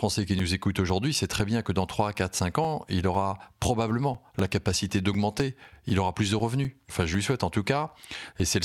français qui nous écoute aujourd'hui sait très bien que dans 3, 4, 5 ans, il aura probablement la capacité d'augmenter, il aura plus de revenus. Enfin, je lui souhaite en tout cas, et c'est le